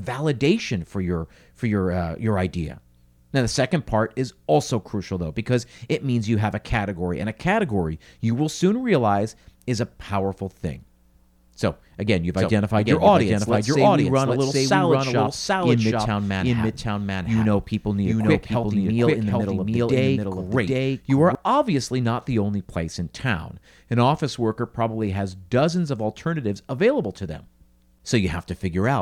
validation for your for your uh, your idea. Now, the second part is also crucial, though, because it means you have a category, and a category you will soon realize is a powerful thing. So, again, you've identified your audience. Let's say we run a little salad shop in Midtown Manhattan. You know people need a quick, healthy meal in the middle of the day. Great. You are obviously not the only place in town. An office worker probably has dozens of alternatives available to them. So you have to figure out